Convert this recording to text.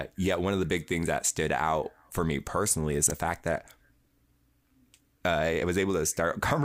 yet, one of the big things that stood out for me personally is the fact that I was able to start a